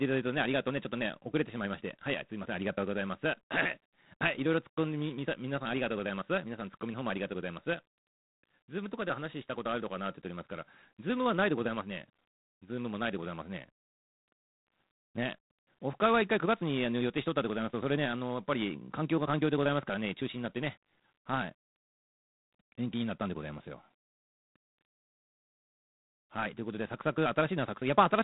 ていただいてね、ありがとうね。ちょっとね、遅れてしまいまして。はい、すいません。ありがとうございます。はい、いろいろ突っ込んでみ、みさ皆さんありがとうございます。皆さんツッコミの方もありがとうございます。ズームとかで話したことあるのかなって言っておりますから、ズームはないでございますね。ズームもないでございますね。ね。オフ会は1回9月にあの予定しとったでございますと、それね、あのやっぱり環境が環境でございますからね、中止になってね、はい、延期になったんでございますよ。はい。ということで、サクサク、新しいのはサクサク。やっぱ新